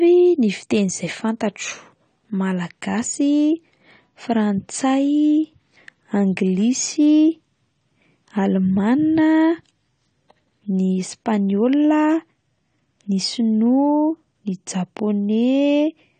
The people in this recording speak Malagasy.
avy ny fiteny zay fantatro: malagasy, frantsay, anglisy, alemana, ny espaniôla, ny sinoa, ny japôney,